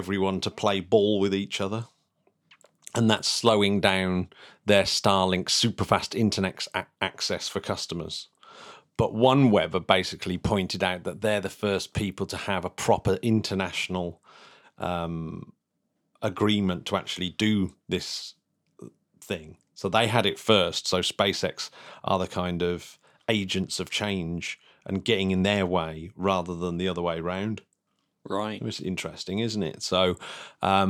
everyone to play ball with each other. And that's slowing down their Starlink superfast internet a- access for customers. But OneWeb have basically pointed out that they're the first people to have a proper international um, agreement to actually do this thing. So they had it first. So SpaceX are the kind of agents of change and getting in their way rather than the other way around. Right. It's interesting, isn't it? So, um,